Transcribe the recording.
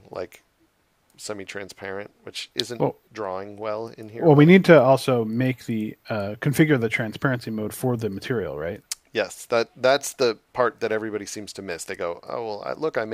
like semi-transparent, which isn't well, drawing well in here. Well, we need to also make the uh, configure the transparency mode for the material, right? Yes, that that's the part that everybody seems to miss. They go, "Oh well, I, look, I